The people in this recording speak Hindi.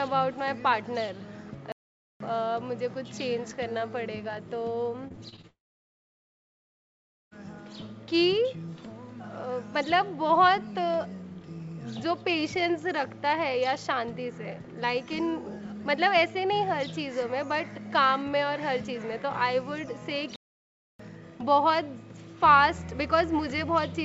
अबाउट माय पार्टनर मुझे कुछ चेंज करना पड़ेगा तो um, कि uh, मतलब बहुत जो पेशेंस रखता है या शांति से लाइक like इन मतलब ऐसे नहीं हर चीज़ों में बट काम में और हर चीज़ में तो आई वुड से बहुत फास्ट बिकॉज मुझे बहुत